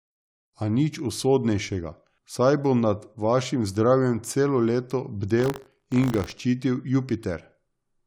A nič usodnejšega, saj bo nad vašim zdravjem celo leto bdel in ga ščitil Jupiter.